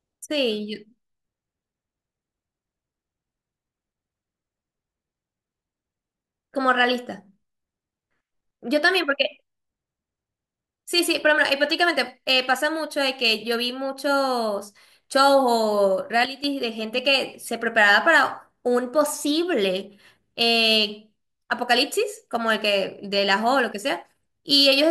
Sí, yo- como realista. Yo también, porque Sí, sí, pero bueno, hipotéticamente eh, pasa mucho de que yo vi muchos shows o realities de gente que se preparaba para un posible eh, apocalipsis, como el que de las o lo que sea, y ellos